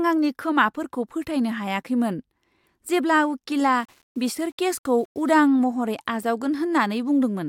आंनि खोमाफोरखौ फोथायनो हायाखैमोन, जेब्ला उकिलआ बिसोर केसखौ उदां महरै आजावगोन होन्नानै बुंदोंमोन!